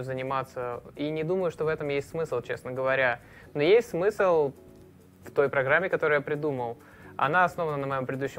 заниматься. И не думаю, что в этом есть смысл, честно говоря. Но есть смысл в той программе, которую я придумал. Она основана на моем предыдущем